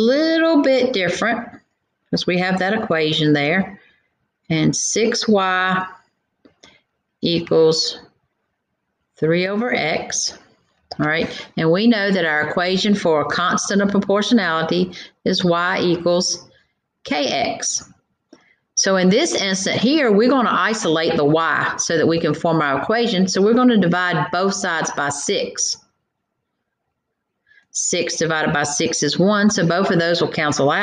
little bit different because we have that equation there. And 6y equals 3 over x. All right, and we know that our equation for a constant of proportionality is y equals kx. So in this instance here, we're going to isolate the y so that we can form our equation. So we're going to divide both sides by 6. 6 divided by 6 is 1, so both of those will cancel